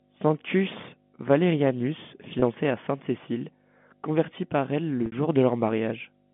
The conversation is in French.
Sanctus Valerianus fiancé à Sainte Cécile, converti par elle le jour de leur mariage.